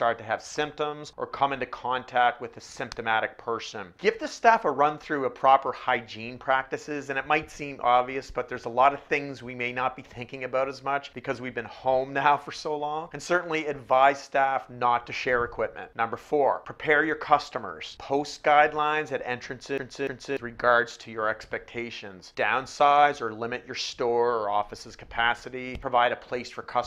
start to have symptoms or come into contact with a symptomatic person. Give the staff a run through of proper hygiene practices, and it might seem obvious, but there's a lot of things we may not be thinking about as much because we've been home now for so long. And certainly advise staff not to share equipment. Number four, prepare your customers. Post guidelines at entrances with regards to your expectations. Downsize or limit your store or office's capacity. Provide a place for